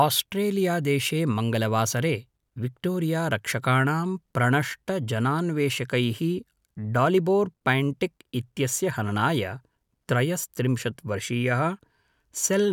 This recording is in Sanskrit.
आस्ट्रेलियादेशे मङ्गलवासरे विक्टोरियारक्षकाणां प्रणष्टजनान्वेषकैः डालिबोर् पैण्टिक् इत्यस्य हननाय त्रयस्त्रिंशत् वर्षीयः